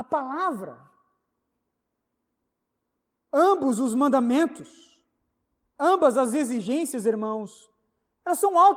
palavra, ambos os mandamentos, ambas as exigências, irmãos, elas são altas